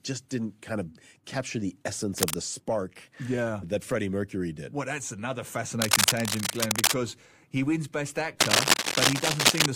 just didn't kind of capture the essence of the spark yeah. that Freddie Mercury did. Well, that's another fascinating tangent, Glenn, because he wins Best Actor, but he doesn't sing the